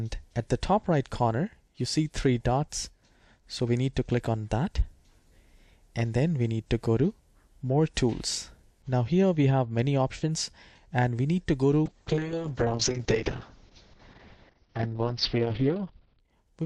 at the top right corner, you see three dots. So we need to click on that. And then we need to go to more tools. Now here we have many options and we need to go to clear browsing data. And once we are here, we